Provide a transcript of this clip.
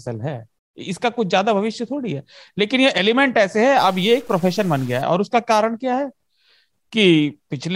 फसल है इसका कुछ ज्यादा भविष्य थोड़ी है लेकिन ये एलिमेंट ऐसे है अब ये एक प्रोफेशन बन गया है और उसका कारण क्या है कि पिछले